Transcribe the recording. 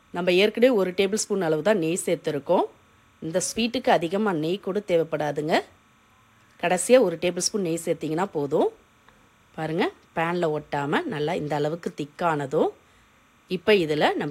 நம்ம ஏற்கனவே ஒரு டேபிள் ஸ்பூன் அளவு தான் நெய் சேர்த்துருக்கோம் இந்த ஸ்வீட்டுக்கு அதிகமாக நெய் கூட தேவைப்படாதுங்க கடைசியாக ஒரு டேபிள் ஸ்பூன் நெய் சேர்த்திங்கன்னா போதும் பாருங்கள் பேனில் ஒட்டாமல் நல்லா இந்த அளவுக்கு திக்கானதும் இப்போ இதில் நம்ம